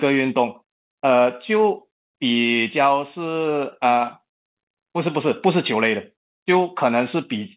个运动？呃，就比较是呃，不是不是不是球类的，就可能是比